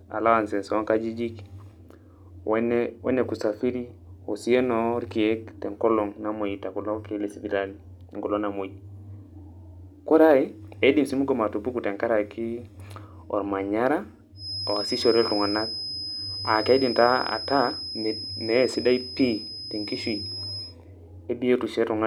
onkajijik, wene, wene kusafiri, osii enoorkeek tenkolong namoita kulo keek lesipitali enkolong namoi. Kore ai, eidim si mgomo atupuku tenkaraki ormanyara, oasishore iltung'anak. Akeidim taa ataa, meesidai pi tenkishui ebiotisho etung'ani